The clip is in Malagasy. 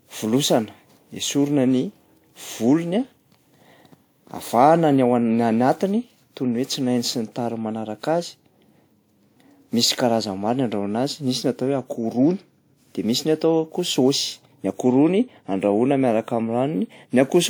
volosana, esorina ny volony a, avahana ny ao an- ny anatiny toy ny hoe tsinainy sy ny tariny manaraka azy. Misy karazany maro ny andrahoina azy, misy ny atao hoe akoho rony de misy ny atao akoho saosy. Ny akoho rony andrahoina miaraka am'ranony, ny akoho